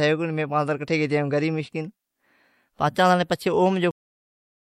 گی ڈی ۔ مین کیلی یار مین کٹھیم گیتی آوین مین غریب مسکین تو پانچا ھزاری مانگی